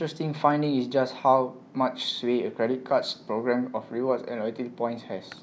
interesting finding is just how much sway A credit card's programme of rewards and loyalty points has